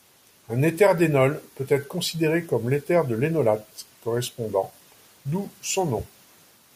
Un éther d'énol peut être considéré comme l'éther de l'énolate correspondant, d'où son nom.